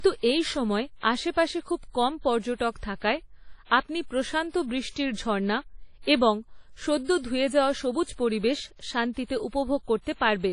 এই সময়ে আশেপাশে খুব কম পর্যটক থাকায়, আপনি প্রশান্ত বৃষ্টির ঝর্ণা এবং সদ্য ধুয়ে যাওয়া সবুজ পরিবেশ শান্তিতে উপভোগ করতে পারবেন।